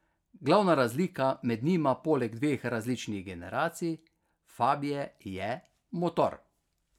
Glavna razlika med njima poleg dveh različnih generacij fabie je motor.